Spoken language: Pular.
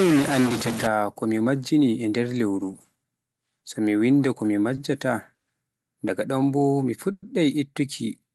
mi anndita ko mi majjini e nder lewru so mi wannda ko mi majjinta, daga ɗon bo sai fhuɗɗa ittuuki